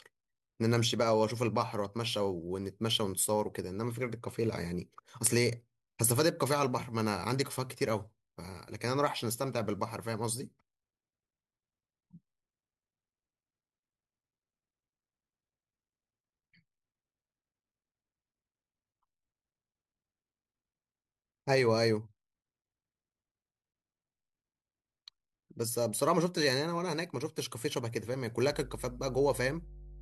ان انا امشي بقى واشوف البحر واتمشى ونتمشى ونتصور وكده انما فكرة الكافيه لا يعني اصل ايه هستفاد ايه بكافيه على البحر ما انا عندي كافيهات كتير قوي ف... لكن انا رايح عشان استمتع بالبحر فاهم قصدي ايوه ايوه بس بصراحة ما شفتش يعني انا وانا هناك ما شفتش كافيه شبه كده فاهم يعني كلها كانت كافيهات بقى جوه فاهم